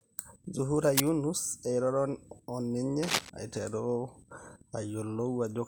Zuhura Yunus eiroro oninye ,aiteru ayiolou ajo